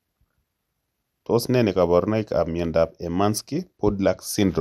Tos ne kaborunoikab miondop hermansky pudlak syndrome?